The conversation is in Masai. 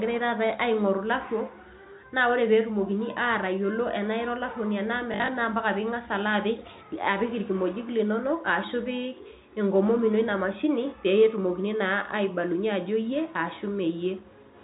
nagirae taata aing'oru ilarruok naa ore petumokini atayiolo enaa ira olarruoni tenaa mira naa mpaka ping'as alo apik irkimojik linonok ashu ipik enkomom ino ina mashini petumokini naa aibalunyie ajo iyie ashu mee iyie.